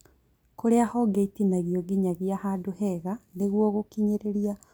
kũrĩa honge itinagio nginyagia handũ hega nĩguo gũkinyĩria